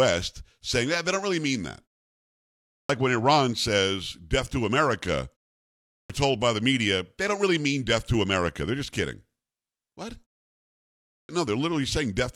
West saying that? They don't really mean that. like when Iran says "death to America." told by the media they don't really mean death to America. They're just kidding. What? You no, they're literally saying death